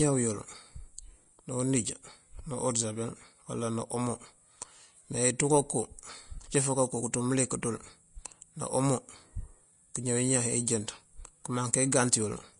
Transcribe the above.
yul na uníj na uwoorësabel wala na uwoomo iţu kako icëf kako këtu mlik dul na oomo këňaw iňan ee ijënţ këman këyee gant yul